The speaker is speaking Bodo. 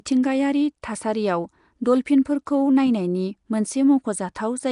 मिथिंगायारि थासारियाव डल्फिनफोरखौ नायनायनि मोनसे मख'जाथाव